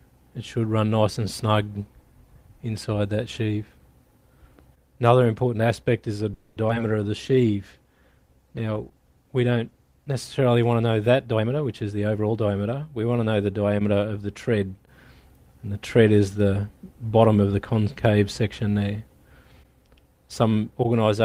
it should run nice and snug inside that sheave. Another important aspect is the diameter of the sheave. Now, we don't necessarily want to know that diameter, which is the overall diameter. We want to know the diameter of the tread. And the tread is the bottom of the concave section there some organisations